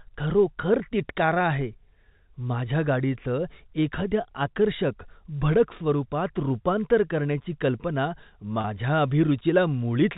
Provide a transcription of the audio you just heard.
खरोखर तिटकारा आहे. माझ्या गाडीचं एखाद्या आकर्षक, भडक स्वरूपात रूपांतर करण्याची कल्पना माझ्या अभिरुचीला मुळीच